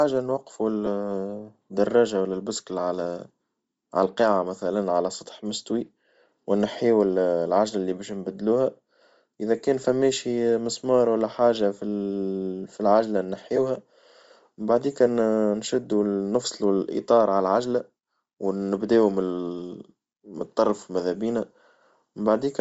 حاجة نوقفو ال الدراجة والا البسكل على على القاعة مثلًا على سطح مستوي، ونحيو العجل اللي باش نبدلوها، إذا كان فماشي مسمار والا حاجة في في العجلة نحيوها، بعديك انشدو نفصلو الإطار على العجلة وندوام الطرف مذابينا بعديكا